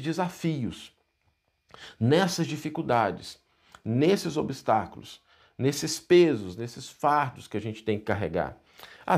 desafios, nessas dificuldades, nesses obstáculos nesses pesos, nesses fardos que a gente tem que carregar. Às